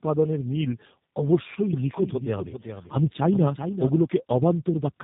উপাদানের মিল অবশ্যই নিখুঁত হতে হবে। আমি চাই না ওগুলোকে অবান্তর বা